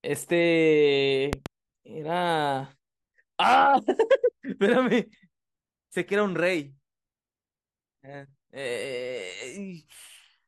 Este era. ¡Ah! Espérame. Sé que era un rey. Ah, eh,